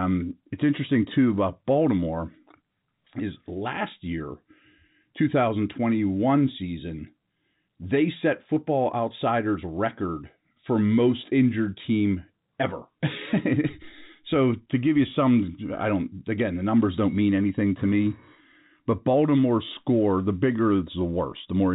um, it's interesting too about Baltimore is last year, 2021 season, they set Football Outsiders record for most injured team ever. So to give you some, I don't, again, the numbers don't mean anything to me, but Baltimore's score, the bigger it's the worse, the more